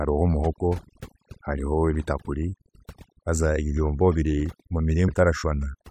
hariho muhogo, hariho ebitakuri, haza obwe biri mumiringo etakashwana,